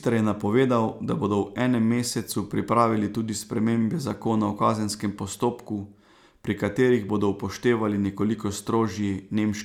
je napovedal, da bodo v enem mesecu pripravili tudi spremembe zakona o kazenskem postopku, pri katerih bodo upoštevali nekoliko strožji nemški